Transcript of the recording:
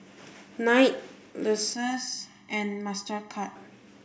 Knight Lexus and Mastercard